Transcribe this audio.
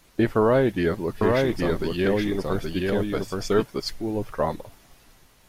A variety of locations on the Yale University campus serve the School of Drama.